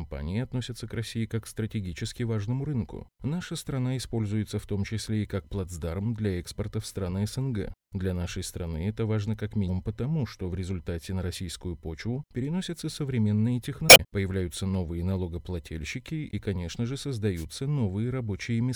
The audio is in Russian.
компании относятся к России как к стратегически важному рынку. Наша страна используется в том числе и как плацдарм для экспорта в страны СНГ. Для нашей страны это важно как минимум потому, что в результате на российскую почву переносятся современные технологии, появляются новые налогоплательщики и, конечно же, создаются новые рабочие